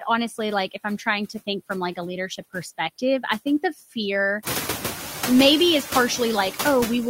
honestly, like if I'm trying to think from like a leadership perspective, I think the fear maybe is partially like, oh, we will